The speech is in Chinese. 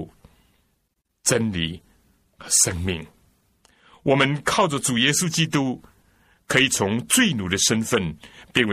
真理和生命。”我们靠着主耶稣基督，可以从罪奴的身份变为